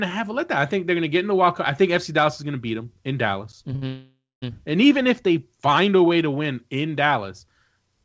to have a letdown. I think they're going to get in the walk. I think FC Dallas is going to beat them in Dallas. Mm-hmm. And even if they find a way to win in Dallas,